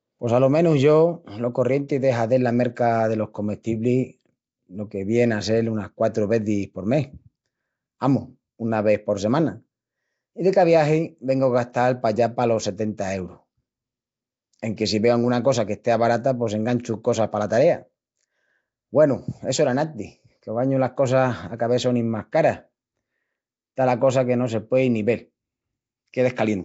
Pos alo menus yo, lo corrienti es de hazel la merca delos comestiblis lo que vien a sel unas quatru vezis por mes, amus, una ves por semana. I de ca viagi vengu a gastal pallá palos setenta eurus, enque si veu anguna cosa qu'estea barata pos enganchu cosas pala tarea. Güenu, essu era enantis, qu'ogañu las cosas a ca ves sonin más caras. Está la cosa que no se puei ni vel. Qué descalientu!